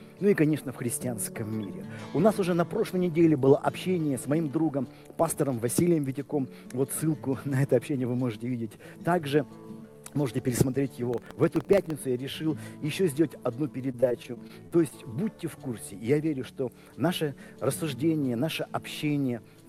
ну и, конечно, в христианском мире. У нас уже на прошлой неделе было общение с моим другом, пастором Василием Витяком. Вот ссылку на это общение вы можете видеть. Также можете пересмотреть его. В эту пятницу я решил еще сделать одну передачу. То есть будьте в курсе. Я верю, что наше рассуждение, наше общение